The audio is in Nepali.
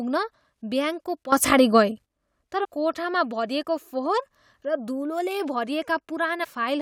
पुग्न ब्याङ्कको पछाडि गएँ, तर कोठामा भरिएको फोहोर र धुलोले भरिएका पुराना फाइलहरू